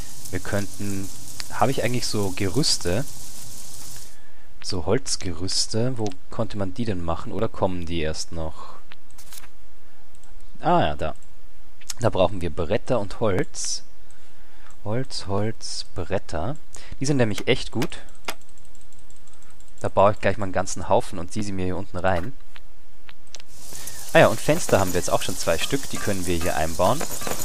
Wir könnten... Habe ich eigentlich so Gerüste? So Holzgerüste. Wo konnte man die denn machen? Oder kommen die erst noch? Ah ja, da. Da brauchen wir Bretter und Holz. Holz, Holz, Bretter. Die sind nämlich echt gut. Da baue ich gleich mal einen ganzen Haufen und ziehe sie mir hier unten rein. Ah ja, und Fenster haben wir jetzt auch schon zwei Stück. Die können wir hier einbauen. Ich